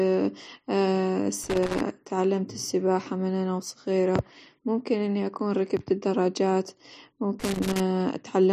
تعلمت السباحة من أنا وصغيرة، ممكن إني أكون ركبت الدرجات، ممكن اتعلمتها